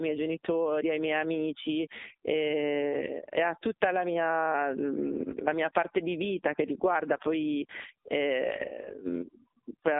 miei genitori, ai miei amici eh, e a tutta la mia, mm, la mia, parte di vita che riguarda poi, eh, poi alla